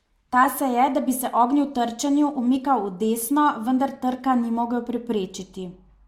Ta se je, da bi se ognil trčenju, umikal v desno, vendar trka ni mogel preprečiti.